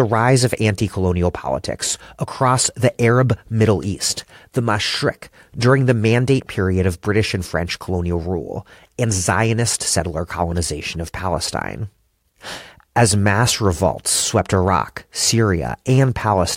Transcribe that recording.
the rise of anti colonial politics across the Arab Middle East, the Mashriq, during the Mandate period of British and French colonial rule and Zionist settler colonization of Palestine as mass revolts swept Iraq, Syria, and Palestine